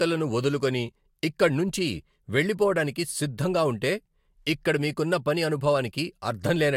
వదులుకుని ఇక్కడనుంచి వెళ్లిపోవడానికి సిద్ధంగా ఉంటే, ఇక్కడ మీకున్న పని అనుభవానికి అర్ధం